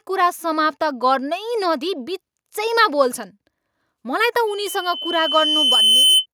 कुरा समाप्त गर्नै नदिई बिचैमा बोल्छन्। मलाई त उनीसँग कुरा गर्नु भन्ने